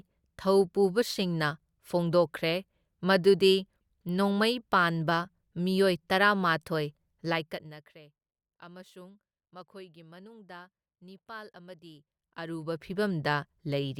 ꯊꯧꯄꯨꯕꯥꯁꯤꯡꯅ ꯐꯣꯡꯗꯣꯛꯈ꯭ꯔꯦ ꯃꯗꯨꯗꯤ ꯅꯣꯡꯃꯩ ꯄꯥꯟꯕ ꯃꯤꯑꯣꯢ ꯇꯔꯥꯃꯥꯊꯣꯢ ꯂꯥꯢꯀꯠꯅꯈ꯭ꯔꯦ, ꯑꯃꯁꯨꯡ ꯃꯈꯣꯢꯒꯤ ꯃꯅꯨꯡꯗ ꯅꯤꯄꯥꯜ ꯑꯃꯗꯤ ꯑꯔꯨꯕ ꯐꯤꯚꯝꯗ ꯂꯩꯔꯤ꯫